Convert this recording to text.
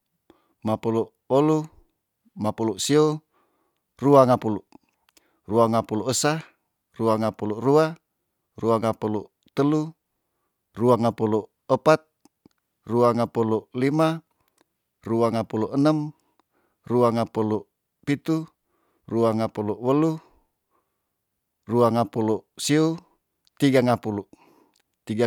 mapulu welu, mapulu siu, ruangapulu, ruangapulu esa, ruangapulu rua, ruangapulu telu, ruangapulu epat, ruangapulu lima, ruangapulu enem, ruangapulu pitu, ruangapulu welu, ruangapulu siu, tigangapulu,